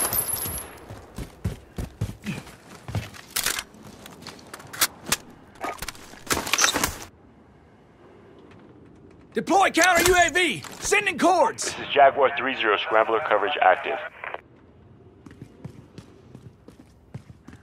Deploy counter UAV! Sending coords! This is Jaguar 3-0, Scrambler coverage active.